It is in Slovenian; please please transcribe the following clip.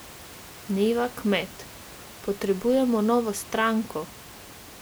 Neva Kmet: "Potrebujemo novo stranko?